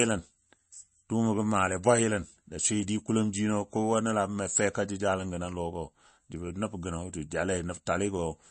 bwayɨlən dʊʊmɔ gɔ maa lei bwayɨlən jə swɨ dikulom jinɔ, kowa nəl feka jəjalən gənɔ a lɔ jəbɔ nəb gəno jə jale nəb taligo